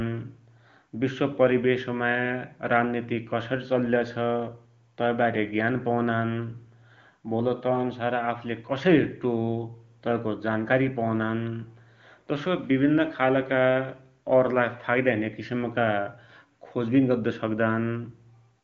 विश्व परिवेशमा राजनीति कसरी चलीरैछ तै वारै ज्ञान पौनान् । भोल तै अन्सार आफुले कसरी हिट्टु हो, तैको जानकारी पौनान् । तसोइ विभिन्न खालका औरलाई फाइदा किसीमका खोजविन गर्दुसक्दान ।